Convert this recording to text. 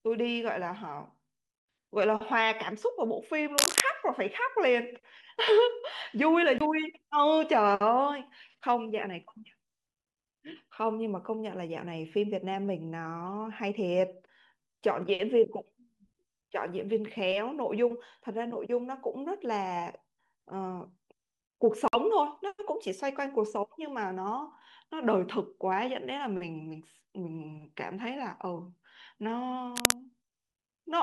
tôi đi gọi là họ gọi là hòa cảm xúc vào bộ phim luôn tôi khóc rồi phải khóc liền vui là vui ừ trời ơi không dạo này công nhận- không nhưng mà công nhận là dạo này phim Việt Nam mình nó hay thiệt chọn diễn viên cũng chọn diễn viên khéo nội dung thật ra nội dung nó cũng rất là ờ, cuộc sống thôi nó cũng chỉ xoay quanh cuộc sống nhưng mà nó nó đời thực quá dẫn đến là mình mình mình cảm thấy là ừ nó nó